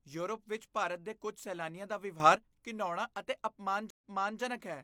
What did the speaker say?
Europe ਵਿੱਚ ਭਾਰਤ ਦੇ ਕੁੱਝ ਸੈਲਾਨੀਆਂ ਦਾ ਵਿਵਹਾਰ ਘਿਣਾਉਣਾ ਅਤੇ ਅਪਮਾਨਜਨਕ ਹੈ।